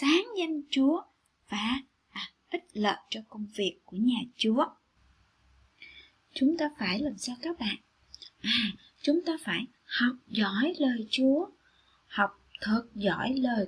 sáng danh Chúa và à, ích lợi cho công việc của nhà Chúa. Chúng ta phải làm sao các bạn? À, chúng ta phải học giỏi lời Chúa, học thật giỏi lời